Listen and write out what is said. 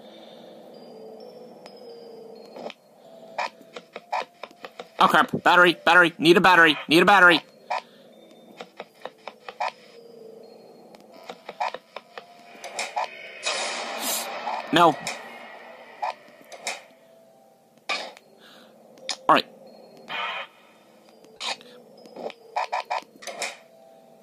Oh crap, battery, battery, need a battery, need a battery. No. Alright.